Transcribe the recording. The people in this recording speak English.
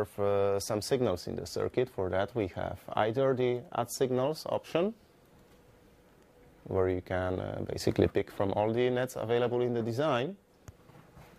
uh, some signals in the circuit. For that we have either the add signals option, where you can uh, basically pick from all the nets available in the design,